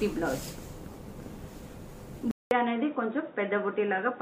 blouse బుట్టి అనేది కొంచెం పెద్ద బుట్టి లాగా